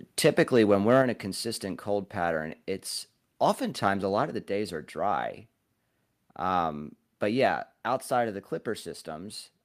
typically when we're in a consistent cold pattern, it's oftentimes a lot of the days are dry. Um, but yeah, outside of the clipper systems,